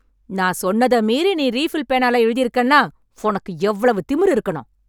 நான் சொன்னத மீறி நீ ரீஃபில் பேனால எழுதியிருக்கன்னா உனக்கு எவ்வளவு திமிரு இருக்கணும்!